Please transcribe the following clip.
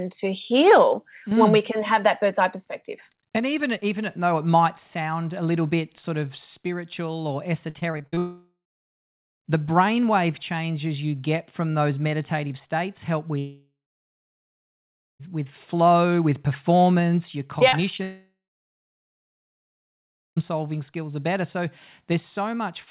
to heal mm. when we can have that bird's eye perspective. And even even though it might sound a little bit sort of spiritual or esoteric, doing the brainwave changes you get from those meditative states help with with flow with performance your cognition's solving skills are better so there's so much